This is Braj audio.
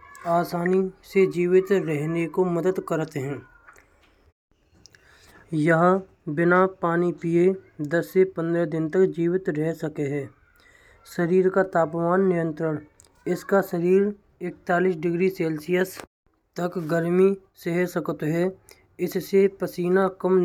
आसानी से जीवित रहने को मदद करत है। यह बिना पानी पिए दस से पंद्रह दिन तक जीवित रह सके हैं। शरीर का तापमान नियंत्रण इसका शरीर इकतालीस डिग्री सेल्सियस तक गर्मी सह सकता है। इसका पसीना कम